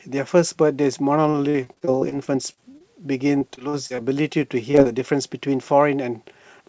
their first birthdays monolingual infants begin to lose their ability to hear the differences between foreign and